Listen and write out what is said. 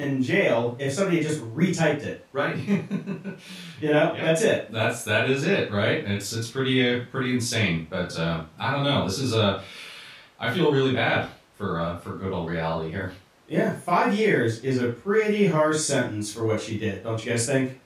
in jail if somebody had just retyped it right you know yep. that's it that's that is it right it's it's pretty uh, pretty insane but uh, i don't know this is a uh, I feel really bad for uh, for good old reality here. Yeah, five years is a pretty harsh sentence for what she did, don't you guys think?